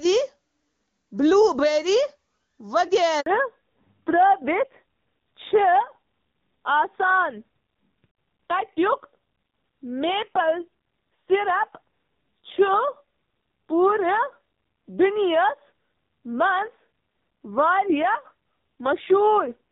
آسان۔